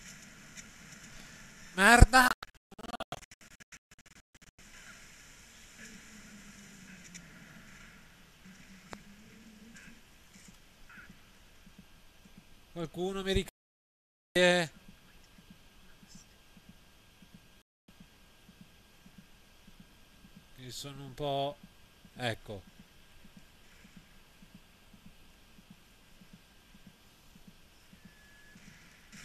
Merda! mi grazie. Che sono un po'... Ecco.